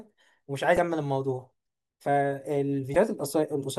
ومش عايز يكمل الموضوع فالفيديوهات القصي- القصيره